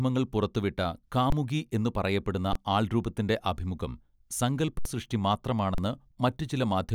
പുറത്തുവിട്ട കാമുകി എന്നു പറയപ്പെടുന്ന ആൾരൂപത്തിന്റെ അഭിമുഖം സങ്കല്പ സൃഷ്ടി മാത്രമാണെന്ന് മറ്റു ചില